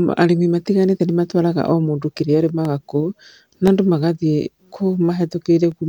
arĩmĩ matiganĩte nĩ matwaraga o mũndũ kĩrĩa arĩmaga kũu na andĩ magathiĩ kũu mahĩtũkĩire